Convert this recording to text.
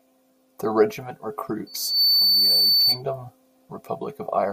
The Regiment recruits from the United Kingdom, Republic of